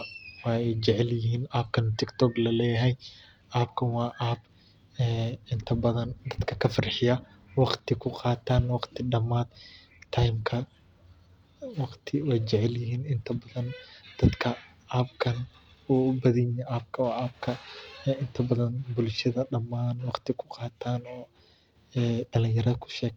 TikTok. Waa app dadka farxiya oo ay waqti ku qaataan. Dadka intooda badan waxay jecel yihiin TikTok sababtoo ah waa meel ay ku daawadaan muuqaallo , ay isugu soo duubaan, una gudbiyaan asxaabtooda. Ku dhowaad